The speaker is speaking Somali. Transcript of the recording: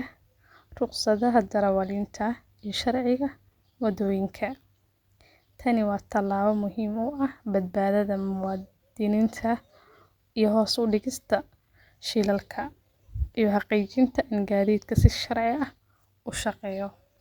ruqsadaha darewalinta iyo sharciga wadoyinka, tani wa talabo muhiim uaha badbadada muwadininta iyo hoos udigista shilalka iyo xaqijinta in gadidka sii sharci ah ushaqeyo.